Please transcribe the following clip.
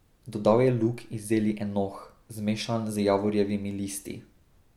Dodal je lug iz zeli enoh, zmešan z javorjevimi listi.